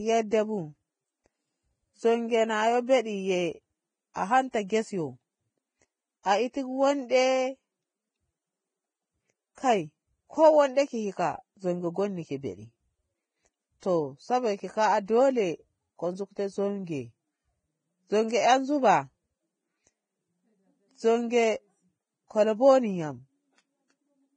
yadda bu zonge na yo beɗi ye a hanta ge siyo a eti wanɗe kai ko wanɗe kika zonge genni ki beɗi to saba ki ka'a dole ko nzukto zonge zonge en zuɓa zonge kola boni yam